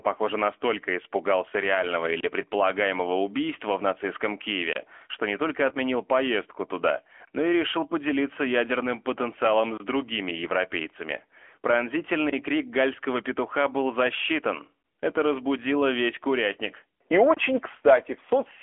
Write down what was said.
похоже, настолько испугался реального или предполагаемого убийства в нацистском Киеве, что не только отменил поездку туда, но и решил поделиться ядерным потенциалом с другими европейцами. Пронзительный крик гальского петуха был засчитан, это разбудило весь курятник. И очень кстати, в соцсети